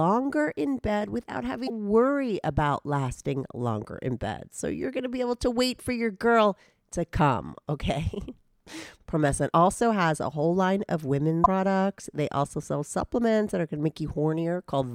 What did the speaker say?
longer in bed without having worry about lasting longer in bed. So you're going to be able to wait for your girl to come, okay? Promescent also has a whole line of women's products. They also sell supplements that are going to make you hornier called